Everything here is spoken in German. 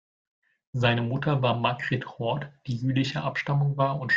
Seine Mutter war Margaret Hort, die jüdischer Abstammung war und